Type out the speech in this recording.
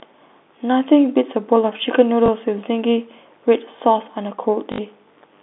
nothing beats A bowl of Chicken Noodles with Zingy Red Sauce on A cold day